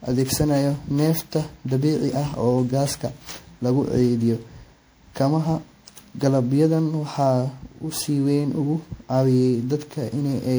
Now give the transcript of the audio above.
adeegsanayo neefta dabiiciga ah ama gaaska lagu keydiyo haamaha. Qalabkan waxa uu si weyn uga caawiyey dadka in ay